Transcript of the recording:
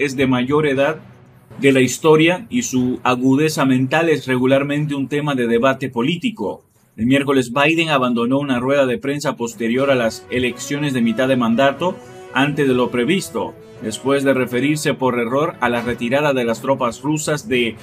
es de mayor edad de la historia y su agudeza mental es regularmente un tema de debate político. El miércoles Biden abandonó una rueda de prensa posterior a las elecciones de mitad de mandato antes de lo previsto, después de referirse por error a la retirada de las tropas rusas de